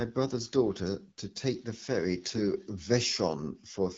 brother's daughter to take the ferry to Vashon for a